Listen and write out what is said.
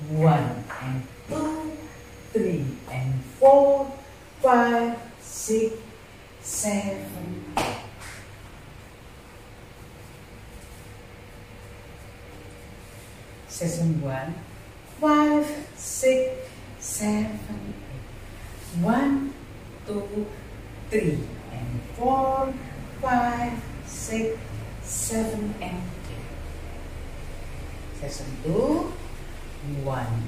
one and two, three and four, five, six, seven, seven one, five. person two, one